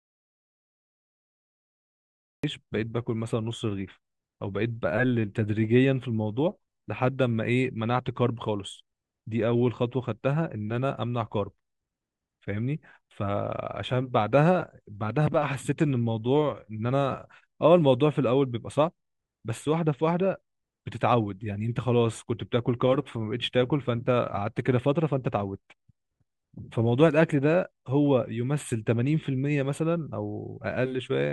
عيش بقيت باكل مثلا نص رغيف او بقيت بقلل تدريجيا في الموضوع لحد اما ايه منعت كارب خالص دي اول خطوه خدتها ان انا امنع كارب فاهمني فعشان بعدها بعدها بقى حسيت ان الموضوع ان انا اه الموضوع في الاول بيبقى صعب بس واحده في واحده بتتعود يعني انت خلاص كنت بتاكل كارب فما بقتش تاكل فانت قعدت كده فتره فانت اتعودت فموضوع الاكل ده هو يمثل 80% مثلا او اقل شويه